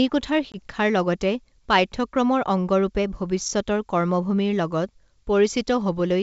কোঠাৰ শিক্ষাৰ লগতে পাঠ্যক্ৰমৰ অংগৰূপে ভৱিষ্যতৰ কৰ্মভূমিৰ লগত পৰিচিত হবলৈ